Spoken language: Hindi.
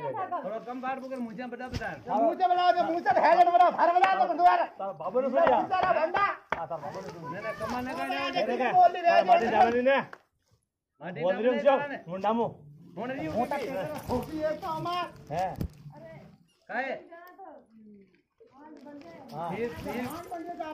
थोड़ा कम बार बुकर मुझे बता बता मुझे बता दे मुझे तो हेलमेट बता भार बता दे दोबारा बाबू ने सुन लिया सारा बंदा हां सर बाबू ने सुन मैंने कमाने का नहीं बोल रही माटी जाने ने माटी बोल रही हूं मुंडामो मुंडरी उठी है तो हमार है काहे फील फील जाते